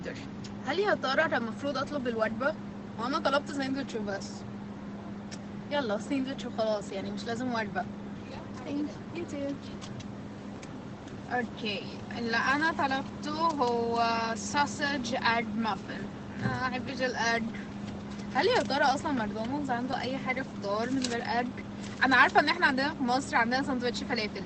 هل يا ترى كان المفروض اطلب الوجبه وانا طلبت ساندوتش وبس يلا ساندوتش وخلاص يعني مش لازم وجبه اوكي اللي انا طلبته هو ساسج اد مافن انا احبش الاد هل يا ترى اصلا ماكدونالدز عنده اي حاجه فطار من غير اد انا عارفه ان احنا عندنا في مصر عندنا ساندوتش فلافل